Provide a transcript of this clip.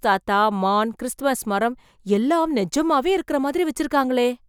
தாத்தா, மான், கிறிஸ்மஸ் மரம் எல்லாம் நெஜமாவே இருக்கற மாதிரி வெச்சுருக்காங்களே...